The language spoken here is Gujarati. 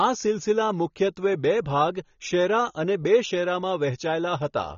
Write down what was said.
આ સિલાસિલા મુખ્યત્વે બે ભાગ, શેરા અને બે શેરામાં વહેંચાયેલા હતા.